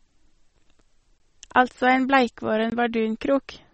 Altså ein bleikvoren bardunkrok.